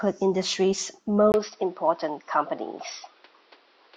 industry's most important companies.